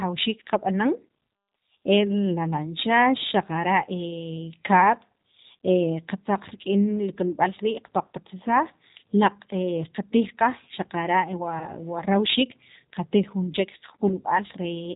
rajawxiik qab'anan el alanxax xaqara' kab' qatzaq rik'in lu kunb'al rii' qapaq'patsaj laaq' qatij qaj xaqara' wa rajawxiik qatij jun chek qakunb'al re